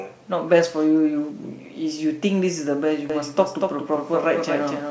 not best for you you is you think this is the best you must talk to the proper right channel